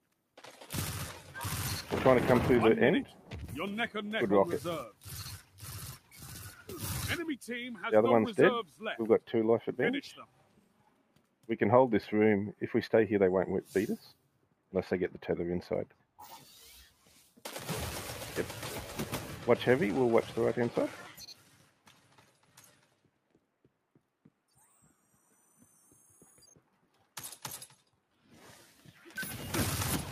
We're trying to come through the end. neck and neck Good rocket. Enemy team has the other no one's dead. Left. We've got two life advantage. We can hold this room. If we stay here, they won't beat us. Unless they get the tether inside. Yep. Watch heavy, we'll watch the right hand side.